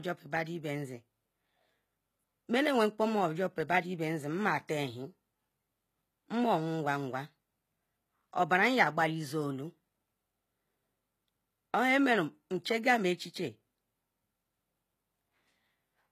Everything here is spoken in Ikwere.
jui pal badun ibenzi menewe mkpojul pal badon iben si nmatal hen nmowong uam quan ogbaran yo gbalizolu ohon meren n-i chegam ache che